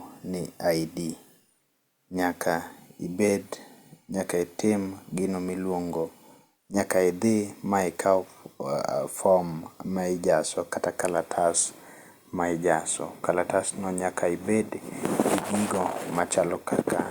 ni ID, nyaka idhi ma ikaw fom ma ijaso kata kalatas ma ijaso. Kalatasno nyaka ibed gi gigo machalo kaka